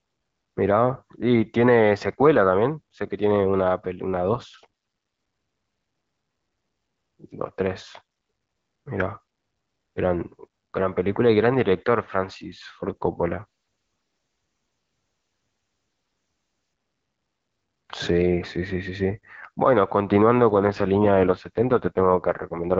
Mirá, y tiene secuela también. Sé que tiene una, pel- una dos, dos, tres. Mirá, gran, gran película y gran director, Francis Ford Coppola. Sí, sí, sí, sí, sí. Bueno, continuando con esa línea de los 70, te tengo que recomendar